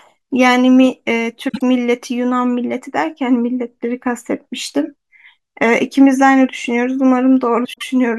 Yani mi, e, Türk milleti, Yunan milleti derken milletleri kastetmiştim. E, ikimiz de aynı düşünüyoruz. Umarım doğru düşünüyoruzdur